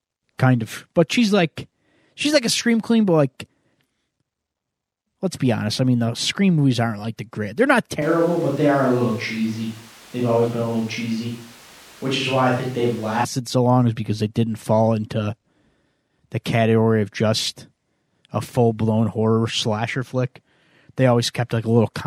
kind of, but she's like She's like a Scream queen, but like, let's be honest. I mean, the Scream movies aren't like the grid. They're not terrible, but they are a little cheesy. They've always been a little cheesy, which is why I think they've lasted so long, is because they didn't fall into the category of just a full blown horror slasher flick. They always kept like a little